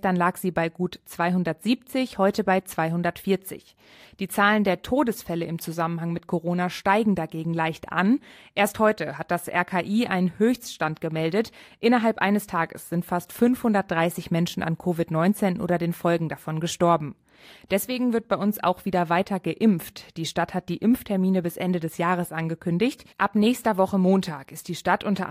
lag sie bei gut 270, heute bei 240. Die Zahlen der Todesfälle im Zusammenhang mit Corona steigen dagegen leicht an. Erst heute hat das RKI einen Höchststand gemeldet. Innerhalb eines Tages sind fast 530 Menschen an Covid-19 oder den Folgen davon gestorben. Deswegen wird bei uns auch wieder weiter geimpft. Die Stadt hat die Impftermine bis Ende des Jahres angekündigt. Ab nächster Woche Montag ist die Stadt unter